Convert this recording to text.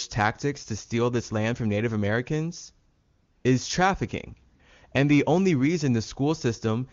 tactics to steal this land from Native Americans is trafficking. And the only reason the school system